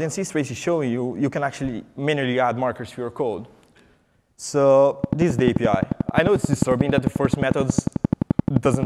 than systrace is showing you, you can actually manually add markers to your code. So this is the API. I know it's disturbing that the first methods doesn't